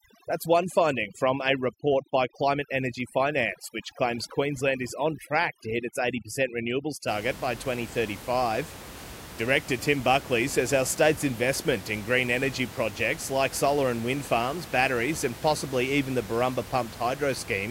That's one finding from a report by Climate Energy Finance, which claims Queensland is on track to hit its 80% renewables target by 2035. Director Tim Buckley says our state's investment in green energy projects like solar and wind farms, batteries, and possibly even the Borumba pumped hydro scheme